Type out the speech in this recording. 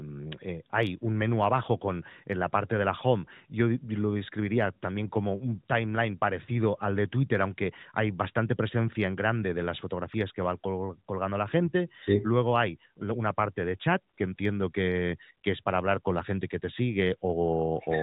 hay un menú abajo con, en la parte de la home, yo lo describiría también como un timeline parecido al de Twitter, aunque hay bastante presencia en grande de las fotografías que va colgando la gente. Luego hay una parte de chat que entiendo que, es para hablar con la gente que te sigue o,